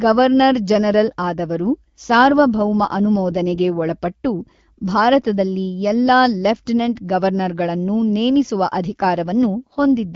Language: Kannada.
ಗವರ್ನರ್-ಜನರಲ್ ಆದವರು, ಸಾರ್ವಭೌಮ ಅನುಮೋದನೆಗೆ ಒಳಪಟ್ಟು ಭಾರತದಲ್ಲಿ ಎಲ್ಲಾ ಲೆಫ್ಟೆನೆಂಟ್ ಗವರ್ನರ್‌ಗಳನ್ನು ನೇಮಿಸುವ ಅಧಿಕಾರವನ್ನು ಹೊಂದಿದ್ದರು.